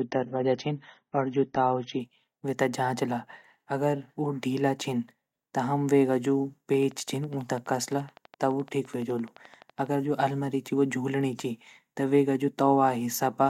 दरवज़ा छीन और ताऊ ची वेता जाँच ला अगर ऊ ढीला छीन त हम वेगा जू पेच छीन ऊँता कश ला तब ऊ ठीक वे जोलू अगर जू अलमारी ची व झूलनी ची त वेगा जू तोवा हिस्सा पा